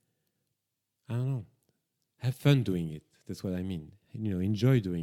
I don't know have fun doing it. That's what I mean. You know, enjoy doing